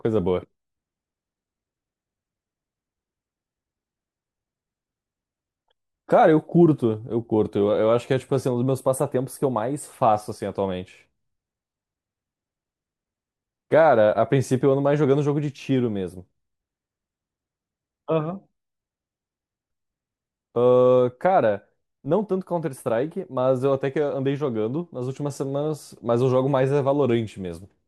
coisa boa. Cara, eu curto, eu curto. Eu, eu acho que é, tipo assim, um dos meus passatempos que eu mais faço, assim, atualmente. Cara, a princípio eu ando mais jogando jogo de tiro mesmo. Aham. Ah, cara, não tanto Counter-Strike, mas eu até que andei jogando nas últimas semanas, mas eu jogo mais é Valorant mesmo.